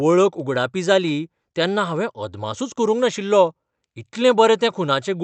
वळख उगडापी जाली तेन्ना हांवे अदमासूच करूंक नाशिल्लो, इतलें बरें तें खूनाचें